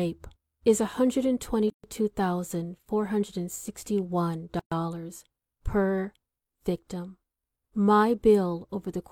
rape is $122,461 per victim. My bill over the